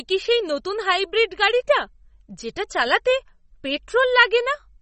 কি সেই নতুন হাইব্রিড গাড়িটা, যেটা চালাতে পেট্রোল লাগে না?